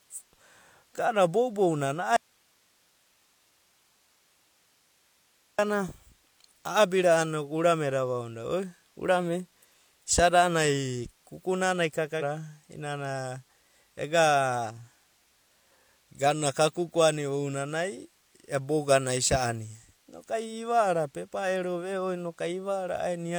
be a'ana agana a'abi ra'ana inoku urame da avaonoda oi urame isa a'anai kukuna a'anai ka kagavara. I'inana ega ka kukuani oun bouganai isa ania, inokai ivara ivara pepanai ero ve'o inokai ivara a'aeni